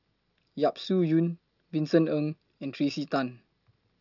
Yap Su Yin Vincent Ng and Tracey Tan